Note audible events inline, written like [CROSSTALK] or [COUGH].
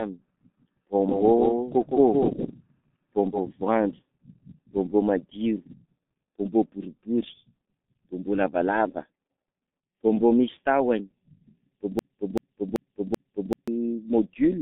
bonbon coco, bonbon voanjo, bonbon madiro, bonbon boribor, bonbon lavalava, bonbon misy tahony, bonbon [HESITATION] mogul.